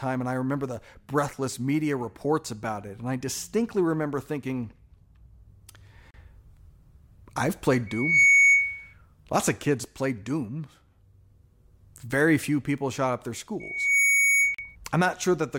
time, and I remember the breathless media reports about it. And I distinctly remember thinking, I've played Doom. Lots of kids played Doom. Very few people shot up their schools. I'm not sure that the